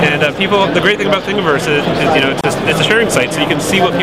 And uh, people, the great thing about Thingiverse is, is you know, it's a, it's a, sharing site, so you can see what